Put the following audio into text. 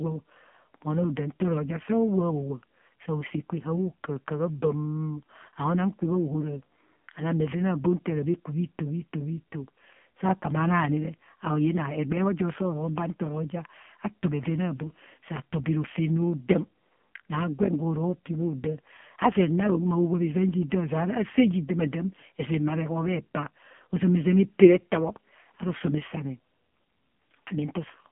owap ọ mo nang odam sao wap ho wap sao saa kwe nta rao hokaka bạạm aonang kwe bhaohara, anang bheven abo nta ra bhe ku bhito bhito bhito, saa kam ana ni re aoyina, egbee bho jo soo ro baa ntoro ja ato bheven abo, sa tọọ ba rofem rodam onọọ agwen gwo ro pi bho ho da, hazeng na o wap izam ji dam eni, ozeara asaa ji damadam ezen are họ bhe paa, ozama ezen epee etabhe ara osomesane.